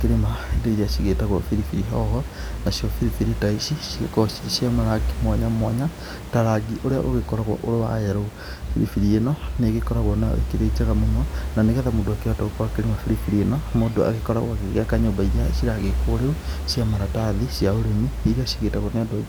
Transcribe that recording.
magĩkĩrĩma indo ĩrĩa cigĩtagwo biribiri hoho naciĩ biribiri ta ici cigĩkoragwo ci cia marangĩ mwanya mwanya ta rangi ũrĩa ũgĩkoragwo ũrĩ wa yellow biribiri ĩno nĩ ĩgĩkoragwo nayo ĩkĩrĩ njega mũno na nĩgetha mũndũ agĩkorwo akĩhota kũrĩma biribiri ĩno mũndũ agĩkoragwo agĩaka nyũmba ira ciragĩakwo rĩu cia maratathi cia ũrĩmi ĩrĩa cĩatagwo nĩ andũ